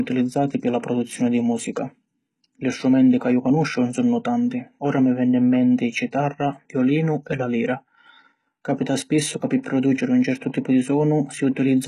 utilizzati pi la produzioni di musica. Li strumenti ca iu canusciu ‘un sunnu tanti, ora mi vennu in menti: Citarra, Violinu e la Lira. Capita spissu ca pi produciri un certu tipu di sonu, si utilizzanu